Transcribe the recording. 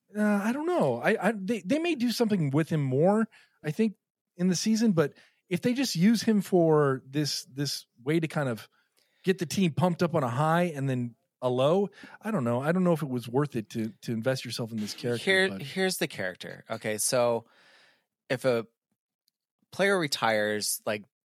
uh, I don't know. I, I they they may do something with him more. I think in the season, but if they just use him for this this way to kind of get the team pumped up on a high and then a low, I don't know. I don't know if it was worth it to to invest yourself in this character. Here, here's the character. Okay, so if a player retires, like